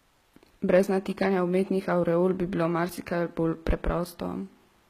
Brez natikanja umetnih avreol bi bilo marsikaj bolj preprosto.